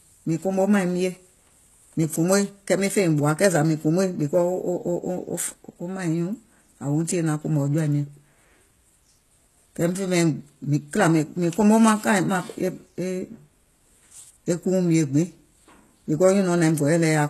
mìŋ komo màiŋ mie, mìŋ kòmoìŋ, kɛɛ zȧ miŋ fèiŋ gbòà, kɛɛ zȧ miŋ fèiŋ gbòà, mìŋ kòmoìŋ because o o o wò màiŋ nyuuŋ yàwiuŋ naŋ kòmò aŋ jɔ̀ȧim nyȧŋ, e kìlȧ mìŋ komo e kùuùŋ mie gbiŋ, because nyùnɔ̀ɔŋ naim gɔɔyɛ̀ lɛ yaȧ